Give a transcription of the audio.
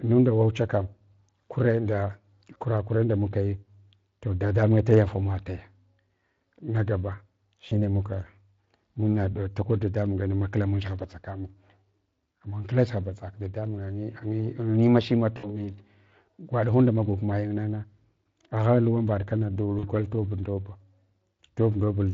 Inunda wawuha kam, kura nda kura kurenda mukayi, to dadamunye tayafama taya, nagaba shine muka, mad; takol dada mun ngane maklamanch ghabaz; akamun amun klach ghabaʒak. Dadamunye anyu masha tima towmiyin, gwaɗa inunda maguk mayin nang. Agha uwambaɗ kana dulu kai tob ndoba, tob ndobul,